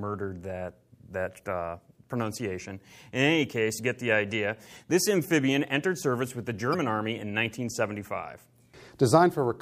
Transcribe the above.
murdered that, that uh, pronunciation. In any case, you get the idea. This amphibian entered service with the German Army in 1975. Designed for